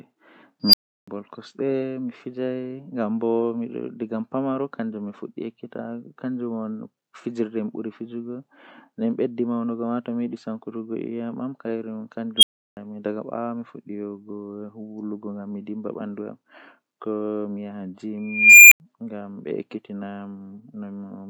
kadi laaɓtoode njikkitaaɗe, kono waɗal ɓe ɗi heɓanaa njogorde waɗitde